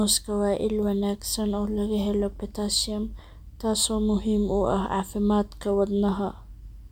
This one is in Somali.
Muuska waa il wanaagsan oo laga helo potassium, taasoo muhiim u ah caafimaadka wadnaha.